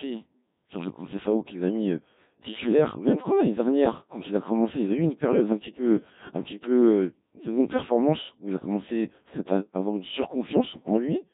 Sergio Conceição qui l'a mis titulaire, même quand l'année dernière, quand il a commencé, il a eu une période un petit peu, un petit peu de non-performance, où il a commencé peut-être à avoir une surconfiance en lui